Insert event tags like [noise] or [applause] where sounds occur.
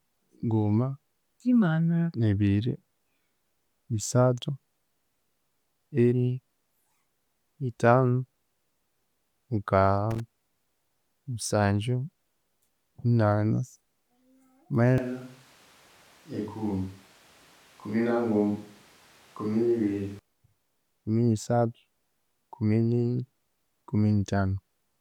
Nguma, [noise] ebiri, isathu, ini, ithanu, mukagha, musangyu, munani, mwenda, ikumi, kuminanguma, kumi nibiri, kumi ni sathu, kumi nini, kumi nithanu